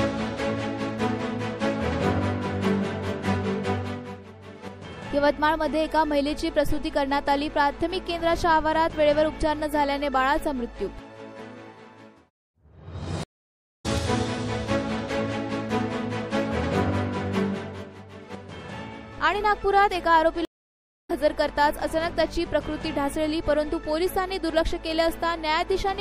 यवतमाळमध्ये एका महिलेची प्रसूती करण्यात आली प्राथमिक केंद्राच्या आवारात वेळेवर उपचार न झाल्याने बाळाचा मृत्यू आणि नागपुरात एका आरोपीला हजर करताच अचानक त्याची प्रकृती ढासळली परंतु पोलिसांनी दुर्लक्ष केले असता न्यायाधीशांनी